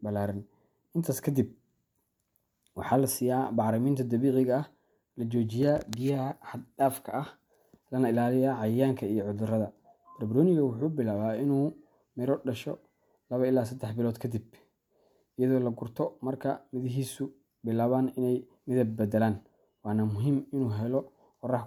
ballaaran. Intaas kadib, waxaa la siiyaa bacriminta dabiiciga ah, la joojiyaa biyaha xad dhaafka ah, lana ilaaliyaa cayayaanka iyo cudurada. Barbaroniga wuxuu bilaabaa inuu miro dhasho laba ila sedex bilood kadib, iyadoo la gurto marka midhihiisu bilaabaan inay midab beddelaan. Waana muhim inu helo orax